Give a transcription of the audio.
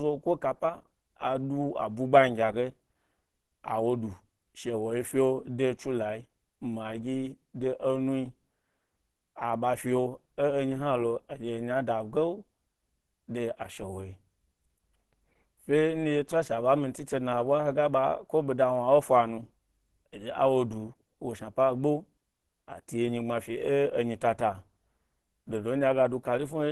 ko kapa, aɗu a bug ban gya ge, awo ɗu shewoyi fyo, de chulayi maggi, de enugi a ɓa. fyo e enyi hna lo aɗye enyi ada gawu de ashewuyi fye nɗye tswashe a ɓa minti chechna he ɓwa hega ɓa ko ɓida wna efa nu eɗye a wo du wo shnapa ybo, ati enyi gbma fi ẻ nyitata dodo ndyo aga ɗu kari tnure